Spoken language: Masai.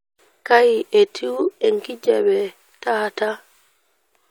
kai etiu enkijape taata